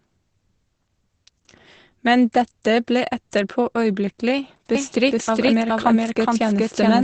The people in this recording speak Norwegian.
Men dette ble etterpå øyeblikkelig bestridt av amerikanske tjenestemenn.